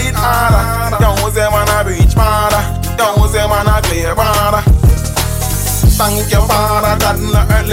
thank your father, God the earthly